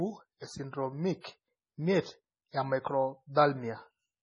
esindiromic imiet eMicrophthalmia.